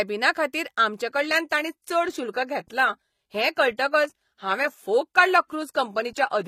कॅबिनाखातीर आमचेकडल्यान ताणीं चड शुल्क घेतलां हें कळटकच हांवें फोग काडलो क्रूज कंपनीच्या